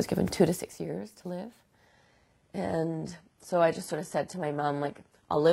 was given two to six years to live. And so I just sort of said to my mom, like, I'll live